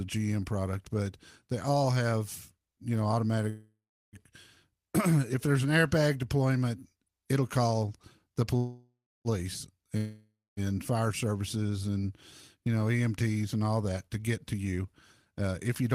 GM product, but they all have you know automatic. if there's an airbag deployment, it'll call the police and fire services and you know EMTs and all that to get to you uh, if you